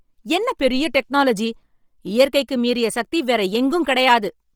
என்ன பெரிய டெக்னலாஜி, இயற்கைக்கு மீறிய சக்தி வேற எங்கும் கிடையாது.